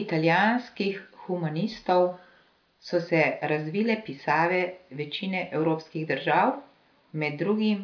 italijanskih humanistov so se razvile pisave večine evropskih držav, med drugim